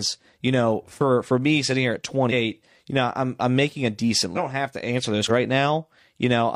you know, for for me sitting here at 28, you know, I'm I'm making a decent don't have to answer those right now. You know,